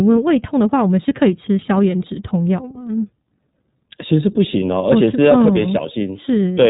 问，胃痛的话，我们是可以吃消炎止痛药吗？其实不行哦，而且是要特别小心。是对，